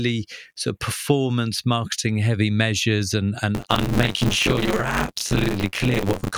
sort of performance marketing heavy measures and and, making sure you're absolutely clear what the